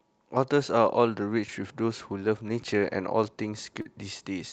otters are all the rage with those who love nature and all things cute these days